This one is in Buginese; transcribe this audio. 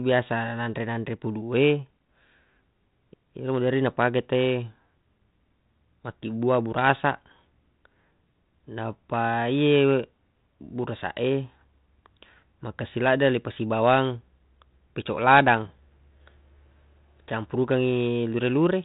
biasa nanre-nanre puluq e ero maderri napake tawwe makkibbuaq burasaq nappa ye burasaq e makessing ladde le pasibawang pecoq ladang icampurukengngi lure-lure